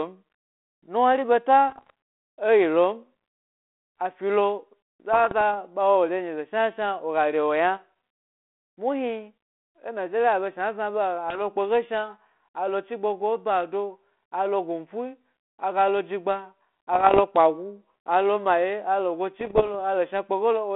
m, nuwnuri ɓeta eyi lo m a filo ɓazaza wore nyize shna shna woga re wo yna. Muhni, e nigeria ɓe shna azna ɓe agna alo kpe ge shna, alochi gbe go e ba do alo gumpu agalo jigba agalo kpagu, alo maye alo go chigbe lo, alo shna kpe ge lo